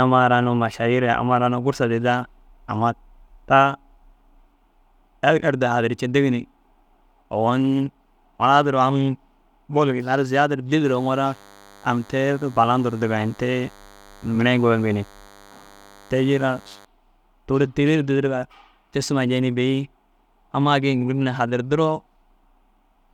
amma ara unnu mašaira, amma ara gûrsa didaa amma ta erd hadir cindig ni ogon mura duro aŋ buru ginna ru ziyaada dilir ûŋura aŋ teru «balandor» ndiga ini tee mire goyiŋgi ni. Te jillar toore teler didirga cussu huma jênii bêi amma gii ŋiri ni hadir diroo